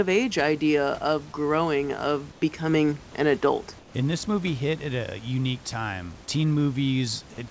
of age idea of growing, of becoming an adult. And this movie hit at a unique time. Teen movies had